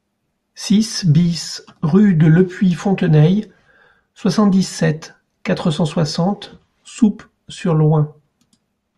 six B rue de Lepuy Fonteneilles, soixante-dix-sept, quatre cent soixante, Souppes-sur-Loing